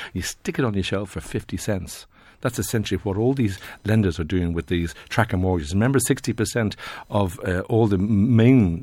you stick it on your shelf for 50 cents. That's essentially what all these lenders are doing with these tracker mortgages. Remember, 60% of uh, all the main